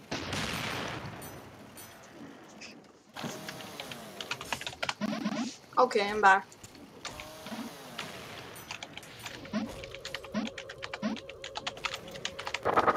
Okay, I'm back.